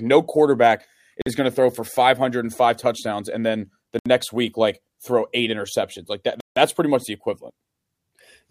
no quarterback is going to throw for 505 touchdowns and then the next week like throw eight interceptions. Like that that's pretty much the equivalent.